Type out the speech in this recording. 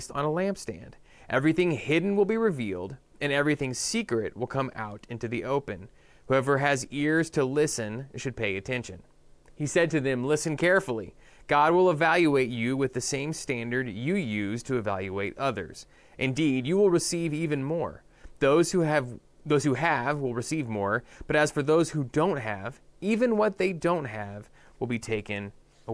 on a lampstand? Everything hidden will be revealed, and everything secret will come out into the open. Whoever has ears to listen should pay attention. He said to them, Listen carefully. God will evaluate you with the same standard you use to evaluate others. Indeed, you will receive even more. Those who have those who have will receive more, but as for those who don't have, even what they don't have will be taken